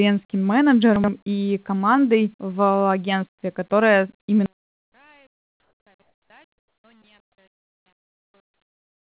клиентским менеджером и командой в агентстве, которая именно собирает, э, ставит задачу, но не общается с клиентом. Такое тоже случается.